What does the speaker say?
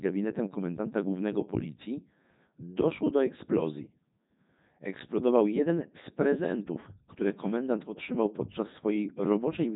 gabinetem komendanta głównego policji doszło do eksplozji eksplodował jeden z prezentów, które komendant otrzymał podczas swojej roboczej